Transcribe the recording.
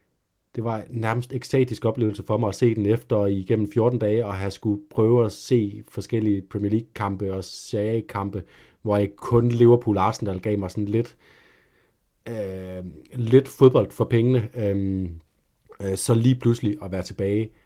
det var en nærmest ekstatisk oplevelse for mig at se den efter igennem 14 dage, og have skulle prøve at se forskellige Premier League-kampe og Serie kampe hvor jeg kun Liverpool Arsenal gav mig sådan lidt øh, øh, lidt fodbold for pengene, øh, øh, så lige pludselig at være tilbage